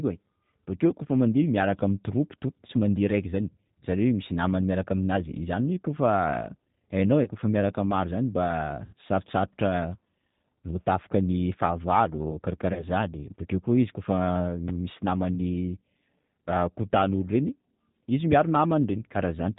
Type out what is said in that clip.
e, bokeo kôfa mandeha miaraka aminy troupe to, tsy mandeha raiky zany, zany hoe misy namany miaraka aminazy zany, zany hoe koafa hainao ai, koafa miaraka aminy maro zany mba tsy sarosarotra voatafika ny fahavalo, karakarah zany, bokeo koa izy kôfa misy namany kotahin'ny olo reny! izy miaro ny namany reny, kara zany